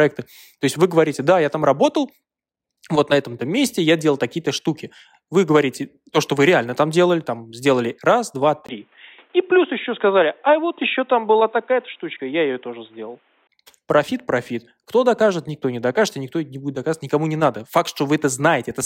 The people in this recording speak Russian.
То есть вы говорите, да, я там работал, вот на этом-то месте я делал такие-то штуки. Вы говорите то, что вы реально там делали, там сделали раз, два, три. И плюс еще сказали, а вот еще там была такая-то штучка, я ее тоже сделал. Профит, профит. Кто докажет, никто не докажет, и никто не будет доказывать, никому не надо. Факт, что вы это знаете, это